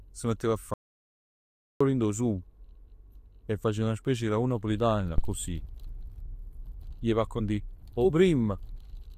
S' mettev a fa dint 'o sugo e facev 'na specie 'e ragù napulitan accussì. Jev a condì 'o primm